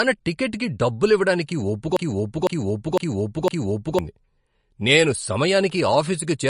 తన టికెట్కి డబ్బులివ్వడానికి ఒప్పుకోకపోవడంతో ఆగిపోయింది. నేను సమయానికి ఆఫీసుకు